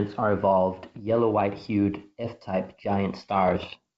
are evolved, yellow-white hued, F-type giant stars.